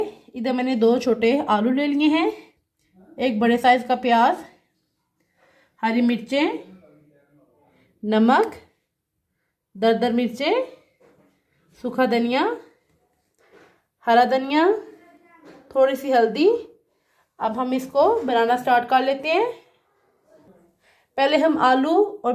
इधर मैंने दो छोटे आलू ले लिए हैं एक बड़े साइज़ का प्याज हरी मिर्चें नमक दर दर मिर्चें सूखा धनिया हरा धनिया थोड़ी सी हल्दी अब हम इसको बनाना स्टार्ट कर लेते हैं पहले हम आलू और